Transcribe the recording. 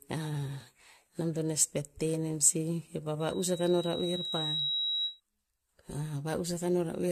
ahh. Nom to nes pet tenem sih, keo pa va'us akah no ra'oer pa, va'us akah no ra oer